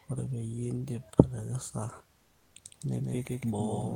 ore peyie in`dip atekesa nepik boo metoito